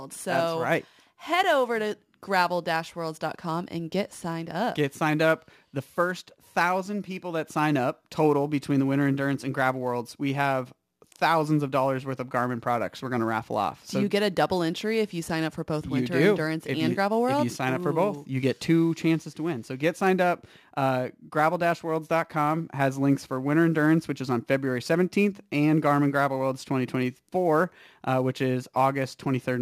So That's right. head over to gravel-worlds.com and get signed up. Get signed up. The first thousand people that sign up total between the Winter Endurance and Gravel Worlds, we have thousands of dollars worth of Garmin products we're going to raffle off. So do you get a double entry if you sign up for both Winter Endurance if and you, Gravel World? If you sign up Ooh. for both, you get two chances to win. So get signed up. Uh, gravel-worlds.com has links for Winter Endurance, which is on February 17th, and Garmin Gravel Worlds 2024, uh, which is August 23rd